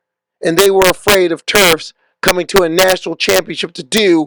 And they were afraid of turfs coming to a national championship to do